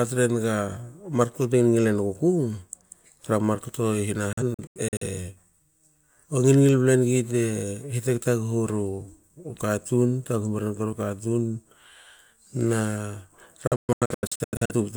tratrenga markto te ngil ngil enguku tra mar kto i hna hane a ko ngilngil blengi te hitaguhu weru katun taghu meren u taru katun na tra